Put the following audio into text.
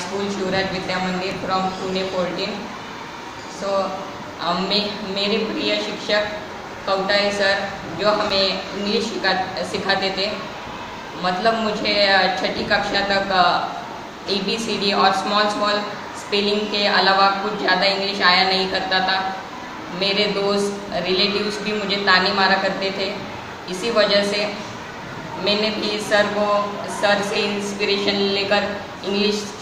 school Shurat Vidya Mandir from Pune 14. Fourteen so मे, मेरे प्रिय शिक्षक कौटाई सर जो हमें इंग्लिश सिखाते थे मतलब मुझे छठी कक्षा तक ए बी सी डी और स्मॉल स्मॉल स्पेलिंग के अलावा कुछ ज़्यादा इंग्लिश आया नहीं करता था मेरे दोस्त रिलेटिव्स भी मुझे ताने मारा करते थे इसी वजह से मैंने भी सर को सर से इंस्पिरेशन लेकर इंग्लिश